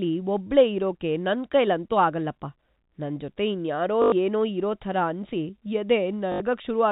ಒಬ್ಳೇ ಇರೋಕೆ ನನ್ಕೈಲಂತೂ ಆಗಲ್ಲಪ್ಪ, ನನ್ಜೊತೆ ಇನ್ಯಾರೋ ಏನೋ ಇರೋ ಥರ ಅನ್ಸಿ ಎದೆ ನಡ್ಗಕ್‌ ಶುರು